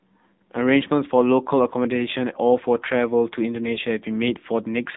arrangements for local accommodation or for travel to Indonesia have been made for the next